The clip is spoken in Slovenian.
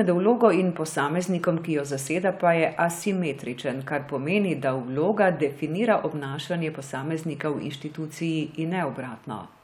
med vlogo in posameznikom, ki jo zaseda, pa je asimetričen, kar pomeni, da vloga definira obnašanje posameznika v inštituciji, in ne obratno.